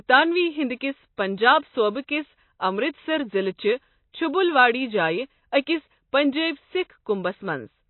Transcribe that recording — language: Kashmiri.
برطانوی ہِند كِس پنجاب صوُبہٕ كِس امرتسر ضِلعہ چہِ چھجُل واڑی جایہ اكِس پنجیبہِ سِكھ كُمبس منز ۔